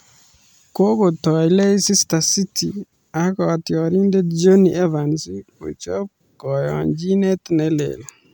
kokotoi Leicester City ak kotiorindet Jonny Evans kochob koyonjinet ne leel